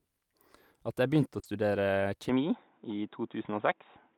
At jeg begynte å studere kjemi i to tusen og seks, på